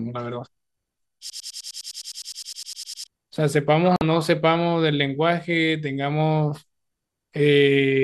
la verdad. sea, sepamos o no sepamos del lenguaje, tengamos, eh,